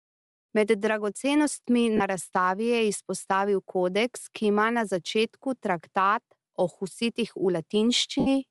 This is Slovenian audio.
Med dragocenostmi na razstavi je izpostavil kodeks, ki ima na začetku traktat o husitih v latinščini,